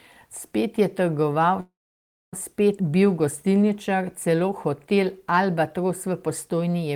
Spet je trgoval, spet bil gostilničar, celo hotel Albatros v Postojni je